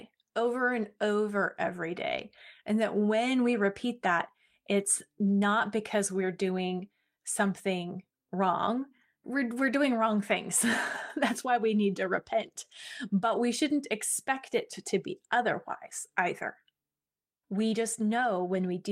over and over every day. And that when we repeat that, it's not because we're doing something wrong. We're, we're doing wrong things. That's why we need to repent. But we shouldn't expect it to, to be otherwise either. We just know when we do